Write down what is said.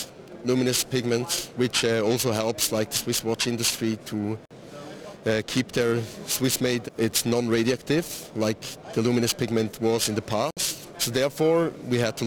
luminous pigments, which uh, also helps like the Swiss watch industry to uh, keep their Swiss made. It's non radioactive, like the luminous pigment was in the past. So, therefore, we had to